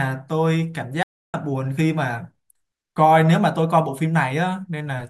là tôi cảm giác là buồn khi mà coi nếu mà tôi coi bộ phim này á nên là